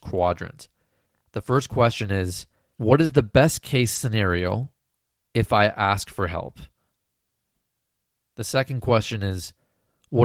quadrant. The first question is What is the best case scenario if I ask for help? The second question is What